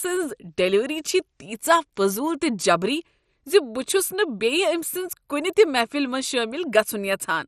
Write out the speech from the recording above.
سٕنٛز ڈلیوری چھےٚ تیژاہ فضول تہٕ جبری ز بہٕ چھس نہٕ بیٚیہ أمۍ سٕنٛز کنہ تہ محفلہ منٛز شٲمل گژھن یژھان۔